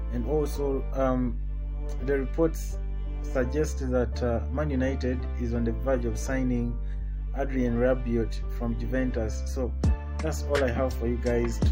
and also um, the reports suggest that uh, Man United is on the verge of signing Adrien Rabiot from Juventus. So that's all I have for you guys